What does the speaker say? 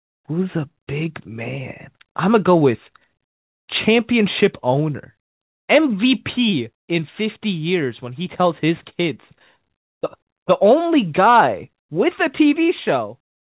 who's a big man? I'm gonna go with championship owner. MVP in 50 years when he tells his kids The, the only guy with a TV show